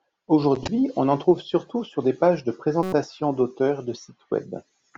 Aujourd'hui, on en trouve surtout sur des pages de présentation d'auteurs de sites web.